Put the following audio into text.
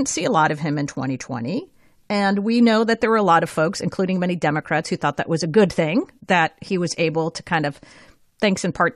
see a lot of him in 2020. And we know that there were a lot of folks, including many Democrats, who thought that was a good thing that he was able to kind of, thanks in part